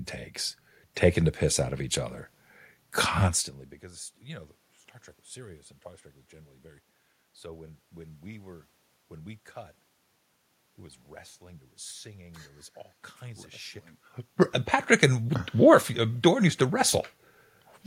takes, taking the piss out of each other constantly because you know Star Trek was serious and Star Trek was generally very. So when when we were when we cut, there was wrestling, there was singing, there was all kinds of shit. Patrick and Worf uh, Dorn used to wrestle.